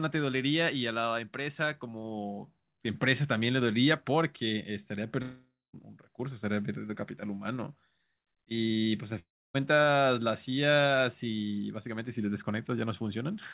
te dolería y a la empresa como empresa también le dolería porque estaría perdiendo un recurso, estaría perdiendo capital humano. Y pues al cuentas, las IA, si básicamente si les desconectas ya no funcionan.